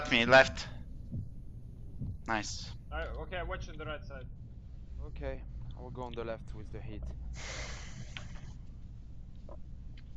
me, left. Nice. Alright, okay, I watch on the right side. Okay. I will go on the left with the heat.